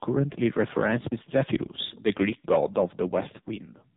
currently references Zephyrus, the Greek god of the west wind.